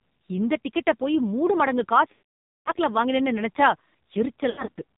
இந்த டிக்கெட்ட போயி மூணு மடங்கு காசுக் பிளாக்ல வாங்கினேன்னு நெனச்சா எரிச்சலா இருக்கு.